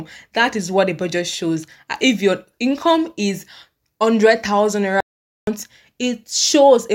that is what a budget shows if your income is 100000 naira month it shows a